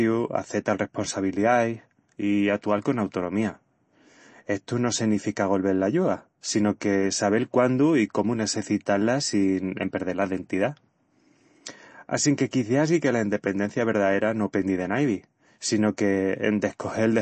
acetal responsabiliais i atual con autonomía... Estu no senifica golvel l'ayúa, sino que sabel quándu i cómu nessecitá-la sin en perdel la dentidá. Assinque quiciás i que la endependencia verdaera no pendi de naidi, sino que en descogel de